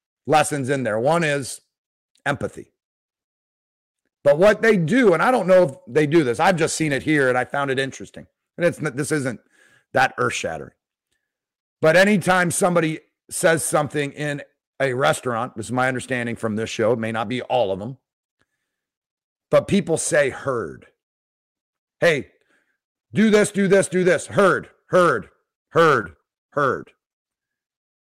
lessons in there. One is empathy. But what they do, and I don't know if they do this, I've just seen it here and I found it interesting. And it's this isn't that earth shattering. But anytime somebody says something in a restaurant, this is my understanding from this show, it may not be all of them, but people say heard. Hey, do this, do this, do this. Heard, heard, heard heard.